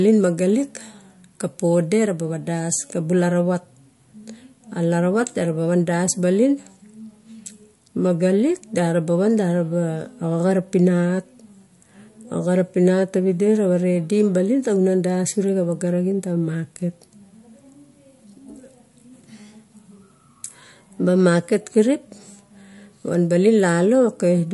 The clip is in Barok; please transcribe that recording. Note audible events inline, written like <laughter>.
balin, ka pode, ka bu laravat, a laravat era ba vandas balin, magalik, da ra ba van da raba xaxat a pinat xaxat a pinat ta vi de ra va redim balin kava unan das ure xa vaga raxin tava market <noise> ba market kirip, van balin lalo, ok du